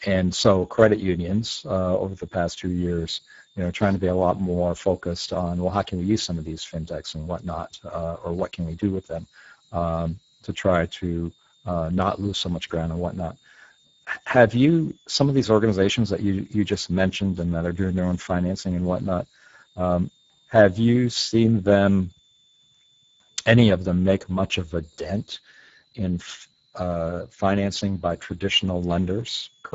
and so credit unions uh, over the past two years, you know, trying to be a lot more focused on, well, how can we use some of these fintechs and whatnot, uh, or what can we do with them um, to try to uh, not lose so much ground and whatnot. Have you some of these organizations that you you just mentioned and that are doing their own financing and whatnot? Um, have you seen them, any of them, make much of a dent in uh, financing by traditional lenders,